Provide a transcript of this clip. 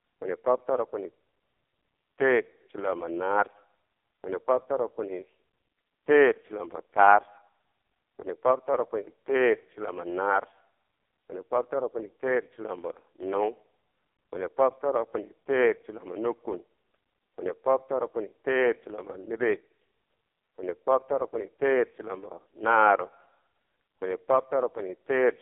kwini kwob toro kwini teer chulombo naar, kwini kwob toro kwini teer chulombo taar, kwini kwob toro kwini teer chulombo naar, kwini kwob toro kwini teer chulombo nukkung, kwini kwob toro kwini teer chulombo nukkun. kwini kwob toro kwini teer chulombo niber, kwini kwob toro kwini teer chulombo narub, kwini kwob toro kwini teer